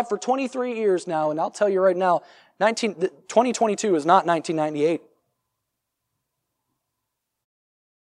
for 23 years now, and I'll tell you right now, 19, 2022 is not 1998. Amen?